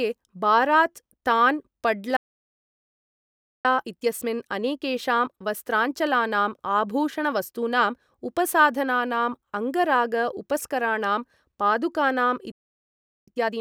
बारात् तान् पड्ला इत्यस्मिन् अनेकेषां वस्त्राञ्चलानाम्, आभूषणवस्तूनाम्, उपसाधनानाम्, अङ्गराग उपस्कराणां, पादुकानाम् इत्यादीनां